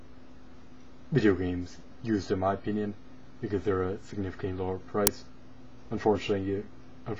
video games used in my opinion because they're a significantly lower price unfortunately